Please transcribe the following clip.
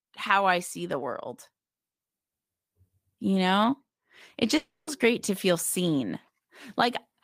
how I see the world. You know, it just great to feel seen. Like